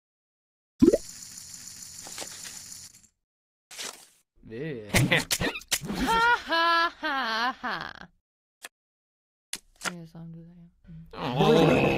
yeah. ha ha ha ha. Oh. oh.